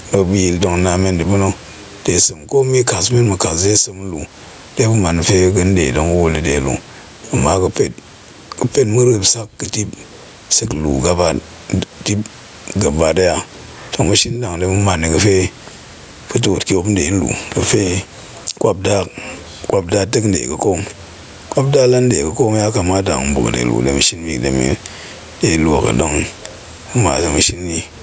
muop yaa̱l ga̱tong nd men yi pa̱na, de sem komi kas men ma̱kas de sem nlu, ɗe maman yi ga̱pe ganɗe tong ga̱ wul gi de lu rima ga̱pet ga̱pen mirip sak dip sek lu gaba ɗaya tong ma̱shin nɗang ɗe ma̱man yi ga̱fe kwapda, hok kwapnda tek nde ca koom. Kwap nda ta nde gakoom ya karatu ta maɓuk, de lu ɗe mashin bi ga̱demen ya ɗe lu ga̱dong yi, kuma